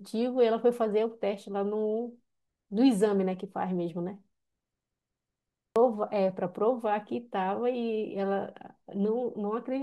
positivo e ela foi fazer o teste lá no, no exame, né, que faz mesmo, né? provar, é, para provar que estava e ela não, não